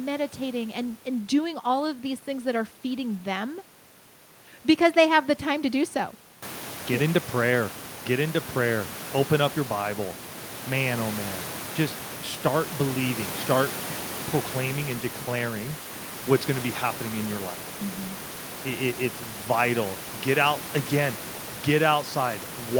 meditating and and doing all of these things that are feeding them because they have the time to do so get into prayer get into prayer open up your bible man oh man just start believing start proclaiming and declaring what's going to be happening in your life. Mm-hmm. It, it, it's vital. Get out again, get outside,